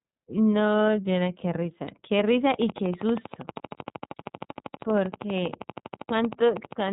No, Jonah, qué risa. Qué risa y qué susto. Porque cuánto, cuánto,